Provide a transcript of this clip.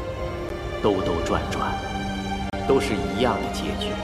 兜兜转转，都是一样的结局。